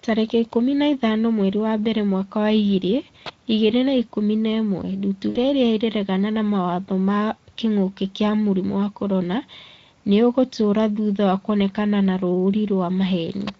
tarĩki ikũmi na ithano mweri wa mbere mwaka wa ngiri igĩrĩ na ikũmi na ĩmwe Ndutura irĩa 'ĩraregana na mawatho ma kĩngũki kia mũrimũ wa CORONA nĩ ĩgũtũra thutha wa kuonekana na rũũri rwa maheeni.